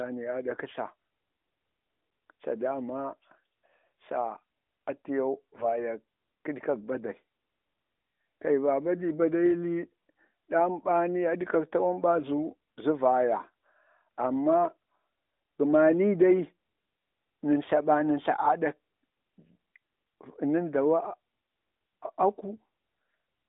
aɗak kə tla tla atiyau vayak kaɗkak badai ɗan ɓani koo tawan ɓani zə vaya, amma gəna nii dai nən tla ɓa nən tla aɗak dawa, nəndawu aku,